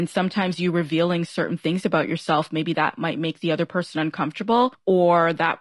sometimes you revealing certain things about yourself, maybe that might make the other person uncomfortable, or that